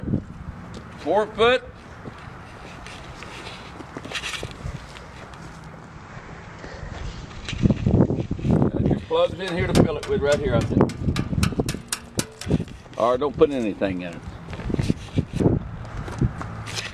four foot. Got your plugs in here to fill it with right here, I think. Or don't put anything in it.